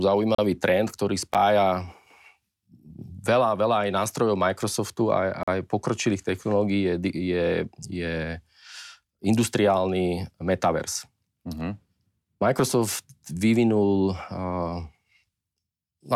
zaujímavý trend, ktorý spája veľa, veľa aj nástrojov Microsoftu, aj, aj pokročilých technológií je, je, je industriálny metavers. Uh-huh. Mhm. Microsoft vyvinul, uh,